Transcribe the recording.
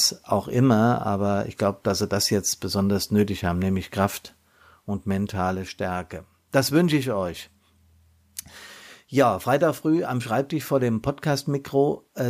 was auch immer. Aber ich glaube, dass sie das jetzt besonders nötig haben, nämlich Kraft und mentale Stärke. Das wünsche ich euch. Ja, Freitag früh am Schreibtisch vor dem Podcast-Mikro.